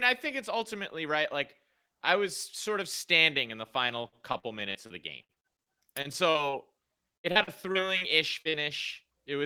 I think it's ultimately right. Like, I was sort of standing in the final couple minutes of the game. And so it had a thrilling ish finish. It was